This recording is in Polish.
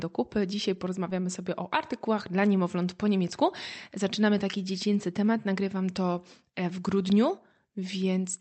do kupy. Dzisiaj porozmawiamy sobie o artykułach dla niemowląt po niemiecku. Zaczynamy taki dziecięcy temat, nagrywam to e, w grudniu, więc